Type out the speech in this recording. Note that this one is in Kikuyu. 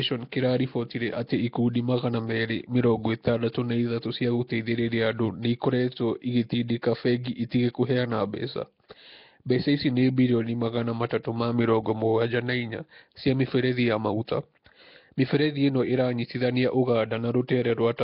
kĩraribotire atĩ ikundi magana meerĩ mĩrongo ĩtandatũ na ithatũ cia gũteithĩrĩria andũ nĩ ikoretwo igĩtĩndĩka bengi itige kũheana mbeca. Mbeca ici ni birioni magana matatũ ma mĩrongo mũgwanja na inya cia mĩberethi ya maguta. Mĩberethi ĩno iranyitithania Ũganda na rũteere rwa